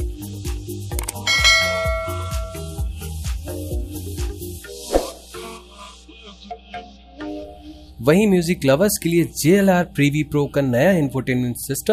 वहीं music lovers के लिए J L R Pivi Pro का नया इंफोटेनमेंट सिस्टम